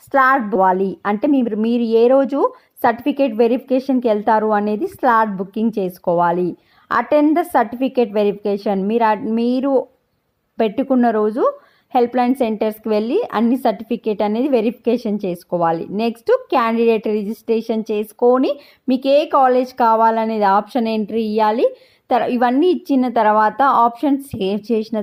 slot చేసుకోవాలి అంటే మీరు మీరు ఏ రోజు సర్టిఫికేట్ వెరిఫికేషన్కి వెళ్తారు అనేది స్లాట్ బుకింగ్ చేసుకోవాలి అటెండ్ ద సర్టిఫికేట్ వెరిఫికేషన్ మీరు మీరు పెట్టుకున్న రోజు హెల్ప్ లైన్ సెంటర్స్కి వెళ్ళి అన్ని సర్టిఫికేట్ అనేది వెరిఫికేషన్ చేసుకోవాలి నెక్స్ట్ క్యాండిడేట్ రిజిస్ట్రేషన్ చేసుకొని మీకు ఏ కాలేజ్ కావాలనేది ఆప్షన్ ఎంట్రీ ఇవ్వాలి తర ఇవన్నీ ఇచ్చిన తర్వాత ఆప్షన్స్ సేవ్ చేసిన